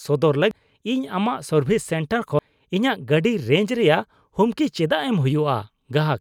ᱥᱚᱫᱚᱨ ᱞᱟᱹᱜᱤᱫ ᱤᱧ ᱟᱢᱟᱜ ᱥᱟᱨᱵᱷᱤᱥ ᱥᱮᱱᱴᱟᱨ ᱠᱷᱚᱱ ᱤᱧᱟᱹᱜ ᱜᱟᱹᱰᱤ ᱨᱮᱡ ᱨᱮᱭᱟᱜ ᱦᱩᱢᱠᱤ ᱪᱮᱫᱟᱜ ᱮᱢ ᱦᱩᱭᱩᱜᱼᱟ ? (ᱜᱟᱦᱟᱠ)